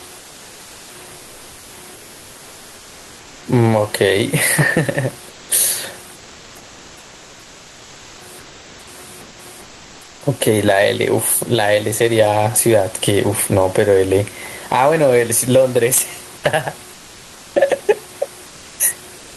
Mm, ok. Ok, la L, uf, la L sería ciudad que, uf, no, pero L. Ah, bueno, el- sí, Londres.